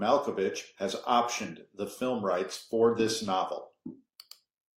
Malkovich has optioned the film rights for this novel.